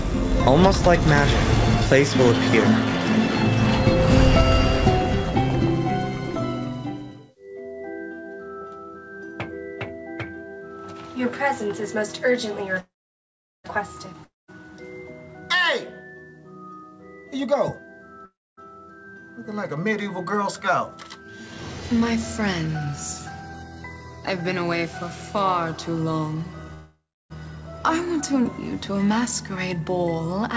almost like magic, place will appear Your presence is most urgently requested. Hey! Here you go. Looking like a medieval Girl Scout. My friends, I've been away for far too long. I want to invite you to a masquerade ball